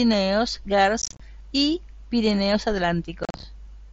Pirineos, Gers y Pirineos Atlánticos.